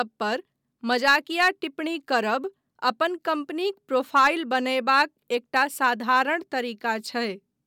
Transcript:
पर मजाकिया टिप्पणी करबा अपन कम्पनीक प्रोफाइल बनयबाक एकटा साधारण तरीका छै।